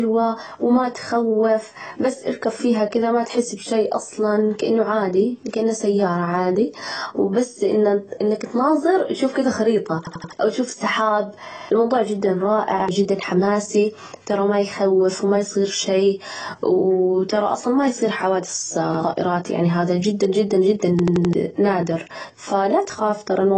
حلوة وما تخوف، بس أركب فيها كده ما تحس بشي أصلاً كأنه عادي، كأنه سيارة عادي، وبس أنك تناظر تشوف كده خريطة أو تشوف السحاب، الموضوع جداً رائع وجداً حماسي، ترى ما يخوف، ما يصير شي، وترى أصلاً ما يصير حوادث طائرات، يعني هذا جداً جداً جداً ناد نادر فلا تخاف، ترى الموضوع